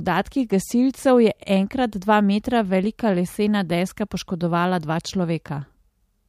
podatkih gasilcev je enkrat dva metra velika lesena deska poškodovala dva človeka.